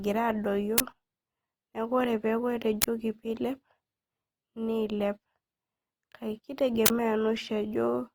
egira adoyio neaku ore eneji kilep nilep kitegemea naoshi ajo